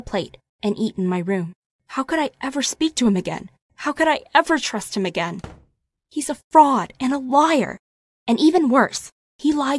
plate and eat in my room. How could I ever speak to him again? How could I ever trust him again? He's a fraud and a liar. And even worse, he lied